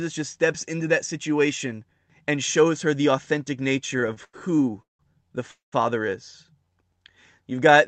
just steps into that situation and shows her the authentic nature of who the Father is. You've got